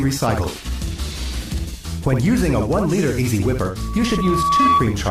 recycled. When using a 1 liter iSi Whipper, you should use two cream